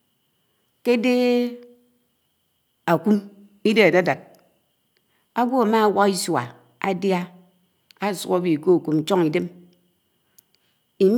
kédé ákum ídehé ádadád ágwo ámamák isuá ádia ásuk áwi kóko̱p n̄chonidem̱